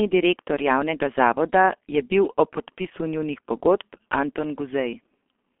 direktor javnega zavoda je bil ob podpisu njunih pogodb Anton Guzej.